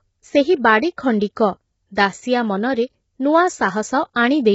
ସେହି ବାଡ଼ି ଖଣ୍ଡିକ, ଦାଶିଆ ମନରେ ନୂଆ ସାହସ ଆଣି